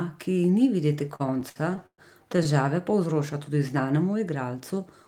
ki ji ni videti konca, težave povzroča tudi znanemu igralcu